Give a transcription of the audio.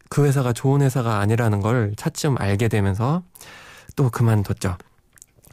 그 회사가 좋은 회사가 아니라는 걸 차츰 알게 되면서 또 그만뒀죠.